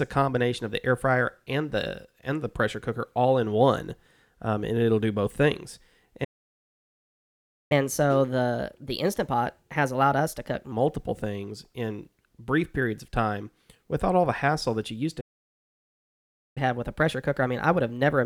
a combination of the air fryer and the and the pressure cooker all in one, um, and it'll do both things. And so the the instant pot has allowed us to cook multiple things in brief periods of time without all the hassle that you used to have with a pressure cooker. I mean, I would have never